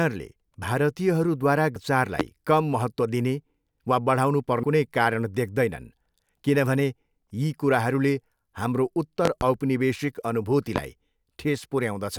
भारतीयहरूद्वारा अत्याचारलाई कम महत्त्व दिने वा बढाउनुपर्ने कुनै कारण देख्दैनन् किनभने यी कुराहरूले हाम्रो उत्तर औपनिवेशिक अनुभूतिलाई ठेस पुऱ्याउँदछ।